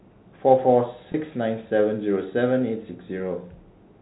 four four six nine seven Zero seven eight six Zero